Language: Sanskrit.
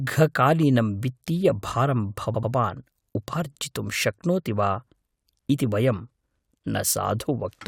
दीर्घकालीनं वित्तीयभारम् भवान् उपार्जितुं शक्नोति वा इति वयं न साधु वक्तुं